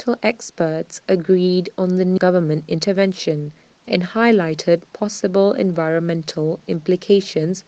experts agreed on the need government intervention and highlighted possible environmental implications